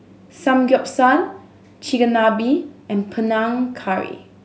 Samgyeopsal Chigenabe and Panang Curry